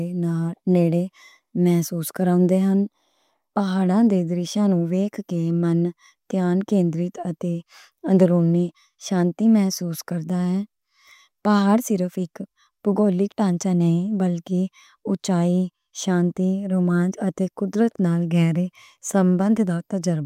نال نیڑے محسوس کراؤندے نیں۔ پہاڑاں دے درشاں نوں ویکھ کے من دھیان کِندرِت تے اندَرونی شانت محسوس کردا اے۔ پہاڑاں دے پودے پانی دے سروت تے پانی دے سروت نال نیڑے محسوس کراؤندے